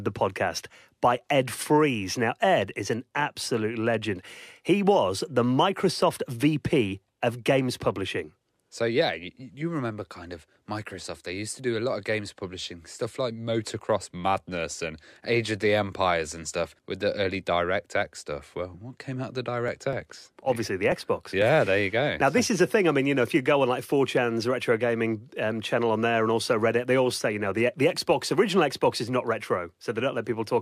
the podcast by Ed Fries. Now, Ed is an absolute legend. He was the Microsoft VP of games publishing. So yeah, you, you remember kind of Microsoft. They used to do a lot of games publishing, stuff like Motocross Madness and Age of the Empires and stuff with the early DirectX stuff. Well, what came out of the DirectX? Obviously the Xbox. Yeah, there you go. Now this is the thing. I mean, you know, if you go on like 4chan's retro gaming um, channel on there and also Reddit, they all say, you know, the the Xbox original Xbox is not retro, so they don't let people talk